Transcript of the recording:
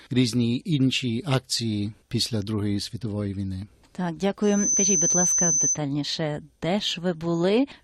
різні інші акції після Другої світової війни. Так, дякую. Кажіть, будь ласка, детальніше, де ж ви були?